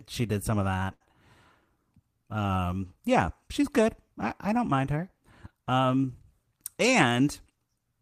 she did some of that. Um, yeah, she's good. I, I don't mind her. Um, and